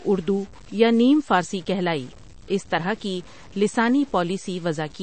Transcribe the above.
اردو یا نیم فارسی کہلائی اس طرح کی لسانی پالیسی وضع کی